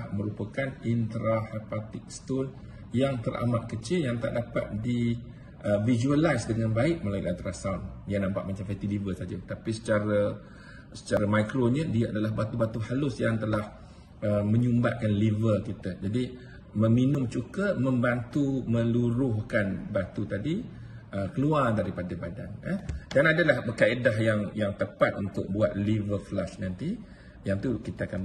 merupakan intrahepatic stool yang teramat kecil yang tak dapat di uh, visualize dengan baik melalui ultrasound dia nampak macam fatty liver saja tapi secara secara mikronya dia adalah batu-batu halus yang telah uh, menyumbatkan liver kita jadi meminum cuka membantu meluruhkan batu tadi Ah, keluar daripada badan eh dan adalah kaedah yang yang tepat untuk buat liver flush nanti yang tu kita akan